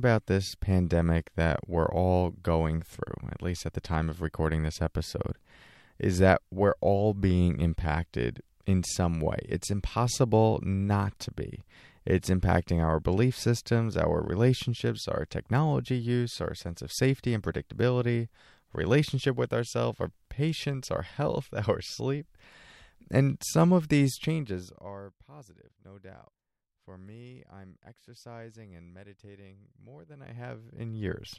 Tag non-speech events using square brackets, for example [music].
about this pandemic that we're all going through, at least at the time of recording this episode, is that we're all being impacted in some way. It's impossible not to be. It's impacting our belief systems, our relationships, our technology use, our sense of safety and predictability, relationship with ourselves, our patience, our [laughs] health, our sleep. And some of these changes are positive, no doubt. For me, I'm exercising and meditating more than I have in years,